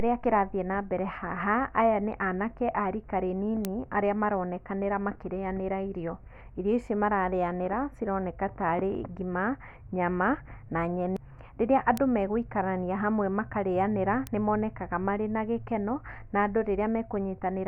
Kĩrĩa kĩrathiĩ na mbere haha, aya nĩ anake a rika rĩnini arĩa maronekana makĩrĩanĩra irio. Irio ici mararĩanĩra cironeka ta arĩ: ngima, nyama na nyeni. Rĩrĩa andũ megũikarania hamwe makarĩanĩra, nĩmonekaga marĩ na gĩkeno na andũ rĩrĩa mekũnyitanĩra